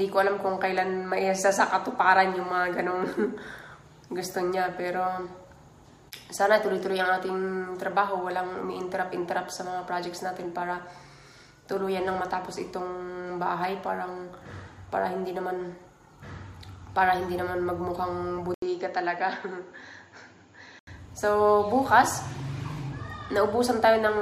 ko alam kung kailan maisa sa katuparan yung mga ganong gusto niya. Pero sana tuloy-tuloy ang ating trabaho. Walang umi-interrupt-interrupt sa mga projects natin para tuluyan lang matapos itong bahay. Parang para hindi naman para hindi naman magmukhang budiga talaga. So, bukas, naubusan tayo ng